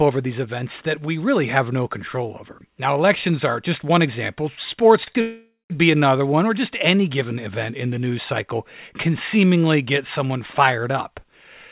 over these events that we really have no control over. Now, elections are just one example. Sports could be another one, or just any given event in the news cycle can seemingly get someone fired up.